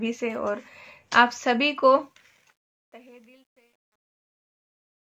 से और आप सभी को तहे दिल से हैप्पी न्यू ईयर बोलती हूँ